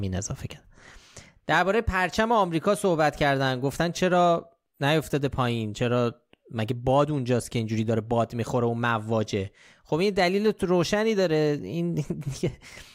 اضافه کرد درباره پرچم آمریکا صحبت کردن گفتن چرا نیفتاده پایین چرا مگه باد اونجاست که اینجوری داره باد میخوره و مواجه خب این دلیل روشنی داره این